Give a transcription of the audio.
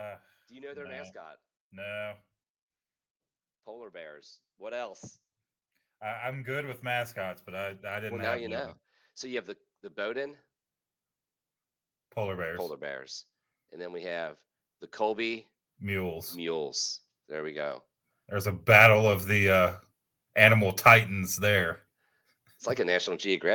Do you know their no. mascot? No. Polar bears. What else? I, am good with mascots, but I, I didn't. Well, now you one. know. So you have the the Bowdoin. Polar bears. Polar bears, and then we have the Colby mules. Mules. There we go. There's a battle of the uh, animal titans there. It's like a National Geographic